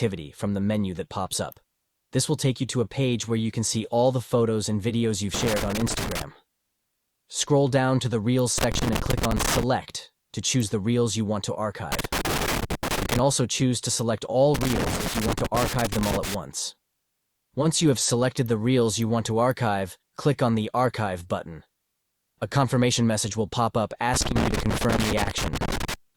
Activity from the menu that pops up. This will take you to a page where you can see all the photos and videos you've shared on Instagram. Scroll down to the Reels section and click on Select to choose the Reels you want to archive. You can also choose to select all Reels if you want to archive them all at once. Once you have selected the Reels you want to archive, click on the Archive button. A confirmation message will pop up asking you to confirm the action.